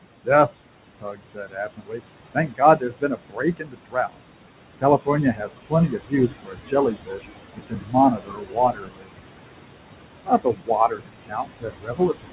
Yes, Tug said absently. Thank God there's been a break in the drought. California has plenty of use for a jellyfish that can monitor water leaks. Not the water that counts, said Revel, it's the